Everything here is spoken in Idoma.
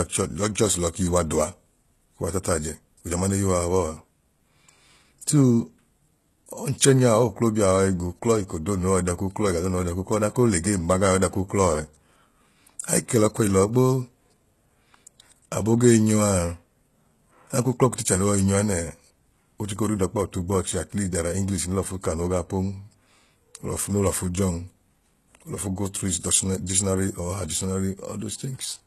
chọ ejust l'ọkiiyuwa duwa kuwa itataajẹ ojama ne yuwaa yọbọọa. Soo ọnchọnya or oklobiaa yọi g'uuklọ eko doodu no yọi dọk'uklọ ẹga doodu no yọi dọọk'uklọ ọdan ko l'egee ma gaa nyọi dọọ k'uklọ ẹẹ ai kẹlọ'kwẹyi lọọgboo. Abo gee nyọ aa odan k'uklọ k'uticha no yọi nyọa nẹẹ ochiko read ọkpa otu gbọọchi at least there english ne lọfu ka no gaa pon no lọfu no lọfu jọọn olọfu go through his dictionary or her dictionary or those things